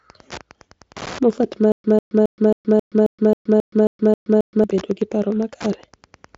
Mofart Mali: bedo gi paro makare?